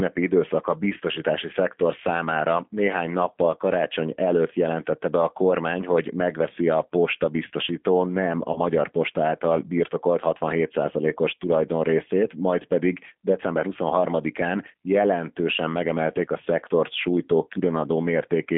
ünnepi időszak a biztosítási szektor számára. Néhány nappal karácsony előtt jelentette be a kormány, hogy megveszi a posta biztosító nem a Magyar Posta által birtokolt 67%-os tulajdon részét, majd pedig december 23-án jelentősen megemelték a szektort sújtó különadó mértékét